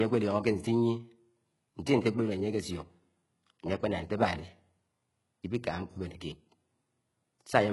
akpeliohoke asiyie ntie-nte ekpebeng ayé éké suok ayé akpena nte aba-de. Ikpikaha Mbubeneket Ńsá-aye